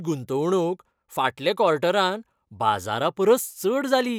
गुंतवणूक फाटल्या क्वॉर्टरांत बाजारापरस चड जाली,